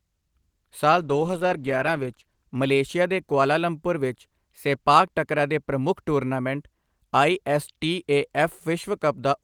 ਸਾਲ ਦੋ ਹਜ਼ਾਰ ਗਿਆਰਾਂ ਵਿੱਚ ਮਲੇਸ਼ੀਆ ਦੇ ਕੁਆਲਾਲੰਪੁਰ ਵਿੱਚ ਸੇਪਾਕ ਟਕਰਾ ਦੇ ਪ੍ਰਮੁੱਖ tournament I. S. T. A. F. ਵਿਸ਼ਵ ਕੱਪ ਦਾ